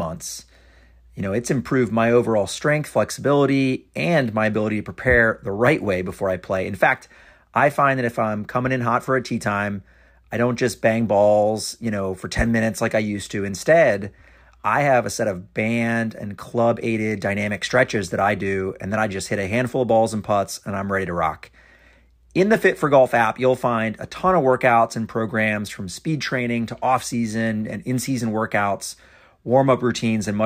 months. You know, it's improved my overall strength, flexibility, and my ability to prepare the right way before I play. In fact, I find that if I'm coming in hot for a tee time, I don't just bang balls, you know, for 10 minutes like I used to. Instead, I have a set of band and club aided dynamic stretches that I do, and then I just hit a handful of balls and putts and I'm ready to rock. In the Fit for Golf app, you'll find a ton of workouts and programs from speed training to off season and in season workouts, warm up routines, and much,